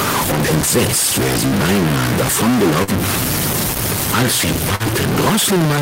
und entsetzt wäre sie beinahe davongelaufen, als sie Pate Drosselmeier